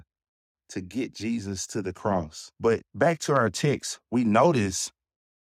to get Jesus to the cross. But back to our text, we notice